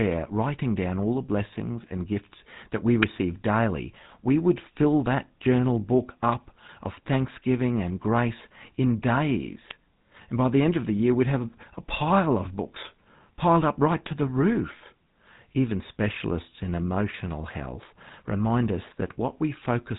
prayer writing down all the blessings and gifts that we receive daily, we would fill that journal book up of thanksgiving and grace in days. And by the end of the year, we'd have a pile of books piled up right to the roof. Even specialists in emotional health remind us that what we focus